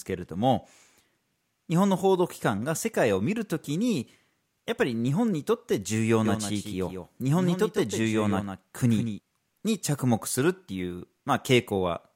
すけれども、日本の報道機関が世界を見るときに、やっぱり日本にとって重要な地域を、日本にとって重要な国に着目するっていう、まあ、傾向は